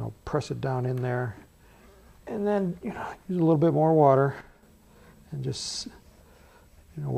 know, press it down in there and then you know, use a little bit more water and just you know,